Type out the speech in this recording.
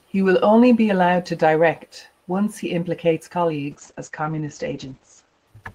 He will only be allowed to direct once he implicates colleagues as Communist agents.